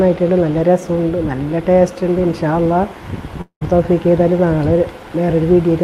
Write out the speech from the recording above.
നന്നായിട്ടുണ്ട് നല്ല രസമുണ്ട് നല്ല ടേസ്റ്റ് ഉണ്ട് ഇൻഷാല്ല തോഫിക്ക് ചെയ്താൽ നാളെ വേറൊരു വീഡിയോ